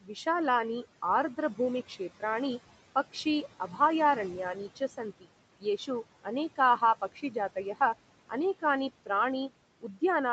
विशालानि आर्द्रभूमिक्षेत्राणि, पक्षि अभायारण्यानि च सन्ति, येषु अनेकाः पक्षिजातयः, अनेकानि प्राणि उद्यानानि